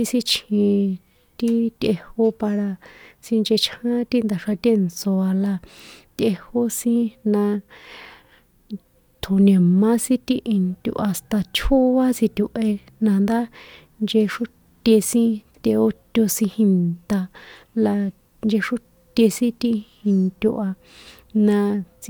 sin chjin ti tꞌejó para sinchechján ti nda̱xra tèntso̱ a la tꞌejó sin na, ṭjo̱ni̱má sin ti into a hasta tjóá tsjito̱he, nandá nchexróte sin ti ó sóa ti ìnṭa̱ la nchexróte sin ti into a la